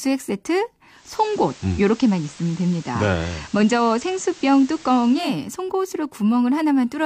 수액 세트, 송곳 음. 요렇게만 있으면 됩니다. 네. 먼저 생수병 뚜껑에 송곳으로 구멍을 하나만